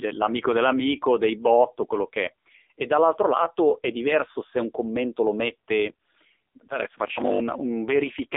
l'amico dell'amico, dei bot o quello che è. E dall'altro lato è diverso se un commento lo mette adesso facciamo un, un, verificato,